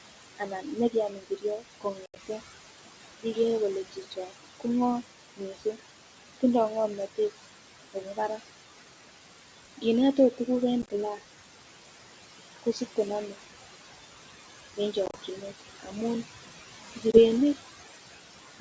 anan ne kiam njiryot kong'ete ikere ile chicho kong'am missing'.Tindai ng'amnatet nepo parak. Nginet akot tuguk en klass, ko sip konamei eng' chakchinet amun njirenik